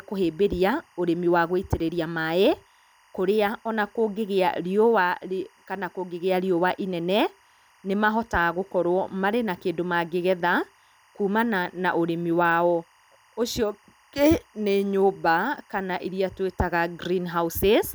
kũhĩmbĩria ũrĩmi wa gũitĩrĩria maaĩ, kũrĩa ona kũngĩgĩa riũa kana kũngĩgia riũa inene, nĩ mahotaga gũkorwo marĩ na kĩndũ mangĩgetha kuumana na ũrĩmi wao. Ũcio ũngĩ nĩ nyũmba kana iria twĩtaga green houses